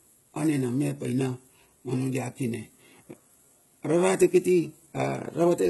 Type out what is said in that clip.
anina me ap aina manudia kine. Ararate kiti aravate